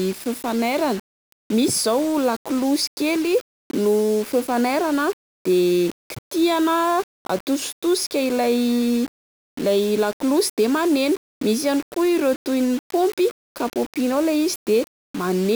feo fanairana, misy zao lakolosy kely no feo fanairana de kitihana atositosika ilay ilay lakolosy de maneno, misy ihany koa ireo toy ny paompy ka paompinao ilay izy de maneno